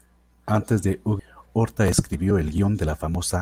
Antes de Ugly Horta escribió el guión de la famosa